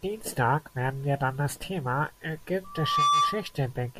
Dienstag werden wir dann das Thema ägyptische Geschichte